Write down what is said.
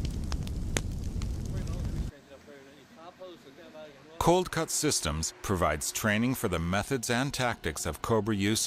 Cold Cut Systems provides training for the methods and tactics of Cobra use